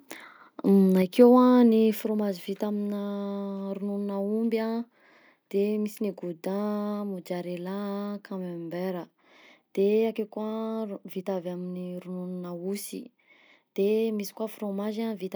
akeo a ny frômazy vita aminà rononona omby: misy ny gôda, ny mozzarella, ny camembert, vita aminà rononona osy de misy koa frômazy vita